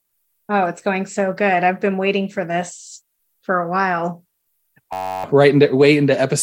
Oh, it's going so good. I've been waiting for this for a while. right into way into